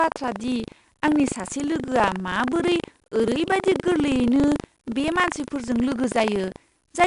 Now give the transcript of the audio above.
बाथ्रा दि आंनि सासे लोगोआ माबोरै ओरैबायदि गोरलैयैनो बै मानसिफोरजों लोगो जायो,